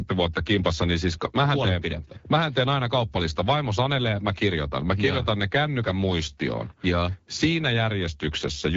kymppi vuotta kimpassa, niin siis mähän teen, mähän teen aina kauppalista. Vaimo sanelee, mä kirjoitan. Mä kirjoitan ja. ne kännykän muistioon. Ja. Siinä järjestyksessä